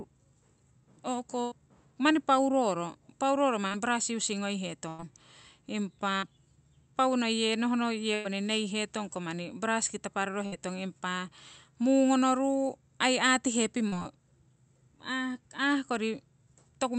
o'ko manni pauroro, pauroro manni brush using ngoihetong. Impa pau noi yewoning yenohno neihetong ko manni brush ki taparoto hetong, impa mungonoru aii aatihe pimo aah kori toku